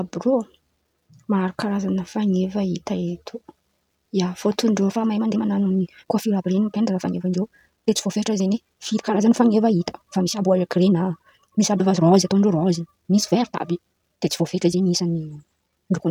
àby irô, maro karazan̈a fan̈eva hita eto. Ia, fôtiny irô mahay mandeha man̈ano koifiora àby ren̈y mipaindra fan̈evandreo de tsy voafetra zen̈y oe firy karazan̈y fan̈eva hita fa misy àby irô gry na misy àby rôzirôzy ataondreo rôzy misy verity àby in̈y de tsy voafetra zen̈y isan̈y lokon̈y